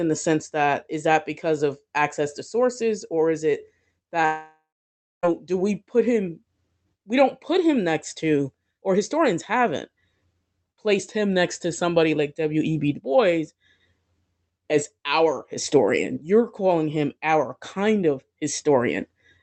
in the sense that is that because of access to sources, or is it that know do we put him? We don't put him next to, or historians haven't placed him next to somebody like W.E.B. Du Bois as our historian. You're calling him our kind of historian